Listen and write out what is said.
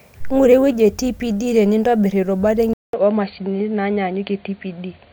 Ing'ura ewueji e TPD tenintobirr irubat eng'eno oomashinini naanyikita TPD.